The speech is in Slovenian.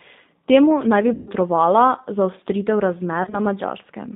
Temu naj bi botrovala zaostritev razmer na Madžarskem.